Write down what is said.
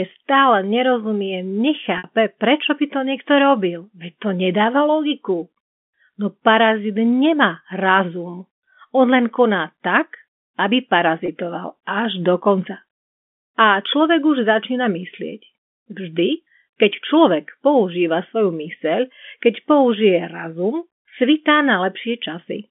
stále nerozumie, nechápe, prečo by to niekto robil. Veď to nedáva logiku. No parazit nemá razum. On len koná tak, aby parazitoval až do konca. A človek už začína myslieť. Vždy, keď človek používa svoju myseľ, keď použije razum, svitá na lepšie časy.